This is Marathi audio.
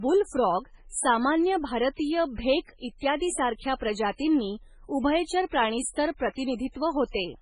बुल फ्रॉग, सामान्य भारतीय भेक इत्यादीसारख्या प्रजातींनी उभयचर प्राणीस्तर प्रतिनिधित्व होते.